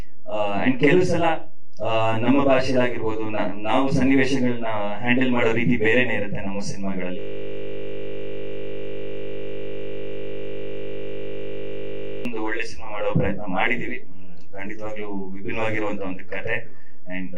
and ಕೆಲವು ಸಲ ನಮ್ಮ ಭಾಷೆದಾಗಿರ್ಬೋದು ನಾವು ಸನ್ನಿವೇಶಗಳನ್ನ ಹ್ಯಾಂಡಲ್ ಮಾಡೋ ರೀತಿ ಬೇರೆನೆ ಇರುತ್ತೆ ನಮ್ಮ ಸಿನಿಮಾಗಳಲ್ಲಿ ಒಂದು ಒಳ್ಳೆ ಸಿನಿಮಾ ಮಾಡೋ ಪ್ರಯತ್ನ ಮಾಡಿದೀವಿ ಖಂಡಿತವಾಗ್ಲೂ ವಿಭಿನ್ನವಾಗಿರುವಂತ ಒಂದು ಕತೆ ಅಂಡ್